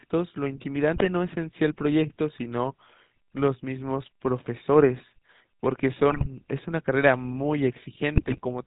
lo intimidante no es en sí el proyecto, sino los mismos profesores, porque son, es una carrera muy exigente, como